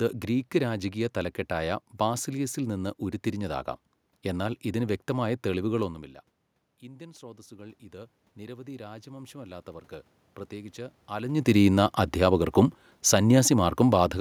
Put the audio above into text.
Greek രാജകീയ തലക്കെട്ടായ ബാസിലിയസിൽ നിന്ന് ഉരുത്തിരിഞ്ഞതാകാം, എന്നാൽ ഇതിന് വ്യക്തമായ തെളിവുകളൊന്നുമില്ല. ഇന്ത്യൻ സ്രോതസ്സുകൾ ഇത് നിരവധി രാജവംശമല്ലാത്തവർക്ക്, പ്രത്യേകിച്ച് അലഞ്ഞുതിരിയുന്ന അദ്ധ്യാപകർക്കും സന്യാസിമാർക്കും